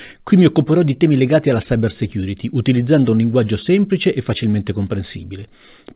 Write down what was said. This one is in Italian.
Qui mi occuperò di temi legati alla cyber security, utilizzando un linguaggio semplice e facilmente comprensibile.